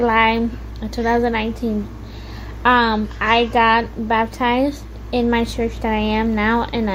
July 2019, um, I got baptized in my church that I am now, and